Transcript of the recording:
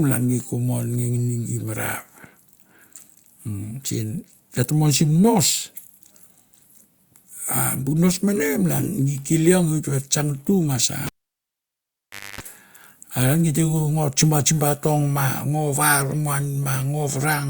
gi ko mi nge ngini gi i marar, umm sen va et mon sim nos a bu nos mene malan gi ki leong oit va gi ta tsang tu ma sa are an gi te ko ngo tsumba tsumba tong ma ngo var na ngo varang,